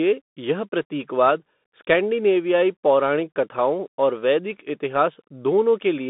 यह प्रतीकवाद स्कैंडिनेवियाई पौराणिक कथाओं और वैदिक इतिहास दोनों के लिए